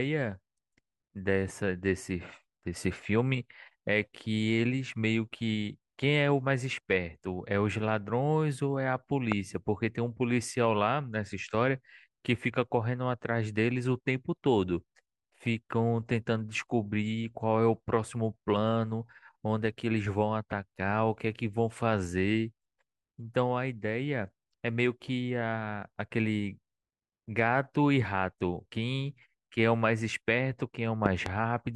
ideia dessa desse desse filme é que eles meio que quem é o mais esperto? É os ladrões ou é a polícia? Porque tem um policial lá nessa história que fica correndo atrás deles o tempo todo. Ficam tentando descobrir qual é o próximo plano, onde é que eles vão atacar, o que é que vão fazer. Então a ideia é meio que a, aquele Gato e rato. Quem, quem é o mais esperto, quem é o mais rápido,